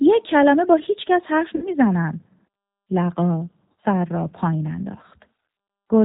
یک کلمه با هیچ کس حرف نمیزنم. لقا سر را پایین انداخت.